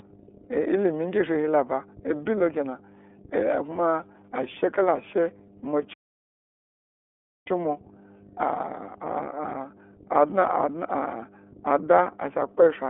ilimi ngi shri ohi lo ba. Abii lo kena, eh kuma ashe kala ashe mo chu mo adno adno ada sa kpo